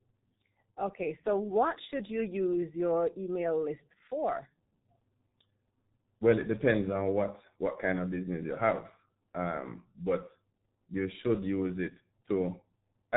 Okay, so what should you use your email list for? Well, it depends on what what kind of business you have, um, but you should use it to